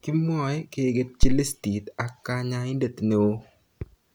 Kimwae keketchi listit ak kanyaindet neoo